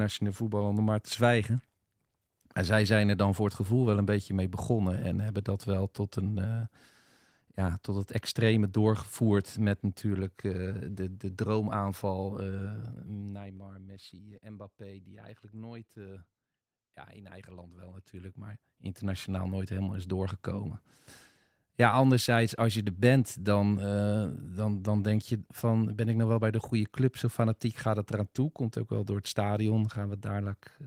internationale voetbal maar te zwijgen. En zij zijn er dan voor het gevoel wel een beetje mee begonnen en hebben dat wel tot een ja, tot het extreme doorgevoerd met natuurlijk eh, de, de droomaanval uh, Neymar, Messi, Mbappé, die eigenlijk nooit, eh, ja, in eigen land wel natuurlijk, maar internationaal nooit helemaal is doorgekomen. Ja, anderzijds, als je er bent, dan, dan, dan denk je van, ben ik nou wel bij de goede club? Zo fanatiek gaat het eraan toe. Komt ook wel door het stadion, gaan we het daar